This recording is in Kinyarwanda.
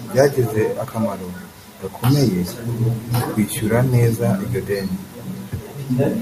byagize akamaro gakomeye ku kwishyura neza iryo deni